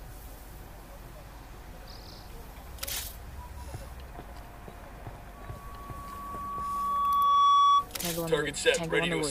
Target set, ready to